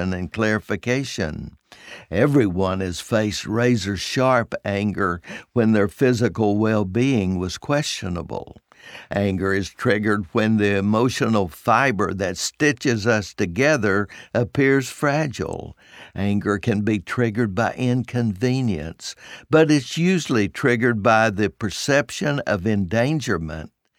and clarification. Everyone has faced razor sharp anger when their physical well being was questionable. Anger is triggered when the emotional fiber that stitches us together appears fragile. Anger can be triggered by inconvenience, but it's usually triggered by the perception of endangerment.